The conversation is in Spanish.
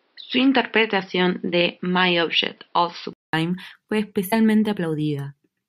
Su interpretación de ‘’My Object All Sublime’’ fue especialmente aplaudida.